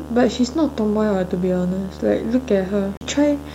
but she's not tomboy [what] to be honest like look at her try